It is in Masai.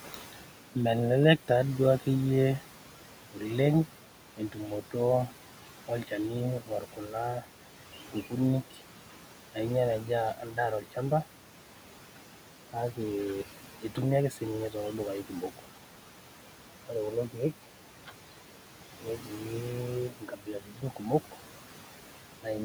Melelek taduo akeyie entumoto olchani orr kuna kukunik nainyial endaa tolchamba kake etumi ake sininye toldukai kumok ore kulo kiek netii inkabilaritin kumok naing'ua